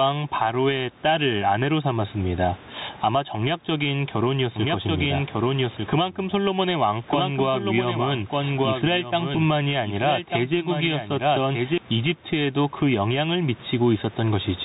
왕 바로의 딸을 아내로 삼았습니다. 아마 정략적인 결혼이었을 것입니다. 그만큼 솔로몬의 왕권과 위엄은 이스라엘 땅뿐만이 아니라 대제국이었었던 이집트에도 그 영향을 미치고 있었던 것이죠.